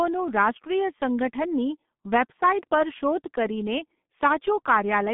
રાષ્ટ્રીય સંગઠનની વેબસાઇટ પર શોધ કરીને સાચું કાર્યાલય